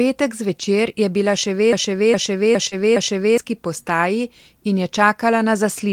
petek zvečer je bila še vedno policijski postaji in je čakala na